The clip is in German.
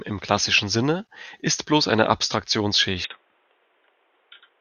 im klassischen Sinne ist bloß eine Abstraktionsschicht.